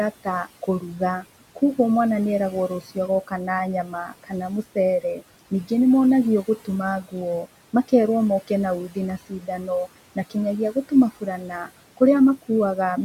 ta kũruga. Kuoguo mwana nĩeragwo rũcio agoka na nyama, kana mũcere. Ningĩ nĩmonagio gũtuma nguo. Makerwo moke na uthi na cindano, na kinyagia gũtuma burana, kũria makuaga